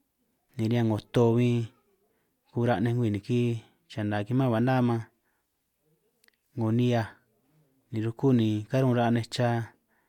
ni riñan 'ngo to huin ura' nej ngwii niki yana kiman ba' na, man 'ngo nihiaj ni ruku ni karún raa nej cha